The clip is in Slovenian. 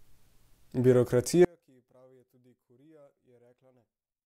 Birokracija, ki ji pravijo tudi kurija, je rekla ne.